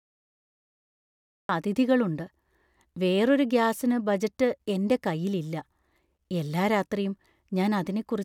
അതിഥികൾ ഉണ്ട് , വേറൊരു ഗ്യാസിനു ബജറ്റ് എന്‍റെ കൈയിൽ ഇല്ല . എല്ലാ രാത്രിയും ഞാൻ അതിനെക്കുറിച്ച്